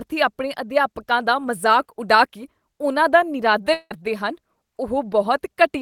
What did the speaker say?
ਆਪਣੇ ਅਧਿਆਪਕਾਂ ਦਾ ਮਜ਼ਾਕ ਉਡਾ ਕੇ ਉਨ੍ਹਾਂ ਦਾ ਨਿਰਾਦਰ ਕਰਦੇ ਹਨ, ਉਹ ਬਹੁਤ ਘਟੀਆ